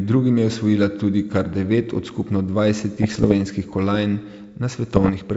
drugim je osvojila tudi kar devet od skupno dvajsetih slovenskih kolajn na svetovnih